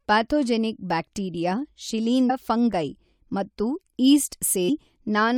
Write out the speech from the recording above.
pathogenic bacteria, ಶಿಲೀಂಧ್ರ fungi ಮತ್ತು yeast ಸೇರಿ ನಾನಾ